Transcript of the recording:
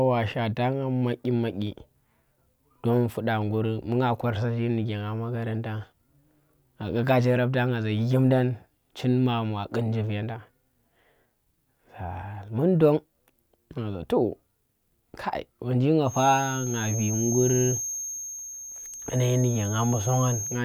wa shwata nga madyi madyi don fuda ngur bu nga kor sarchi ndike nga makaranta ngaka kya chin rapta nga za kikim dang chin magham wa ngun njiv yenda ha mun dong nga za to wunji nga fa nga vee ndi ngur yanayi ndike nga bu son ngan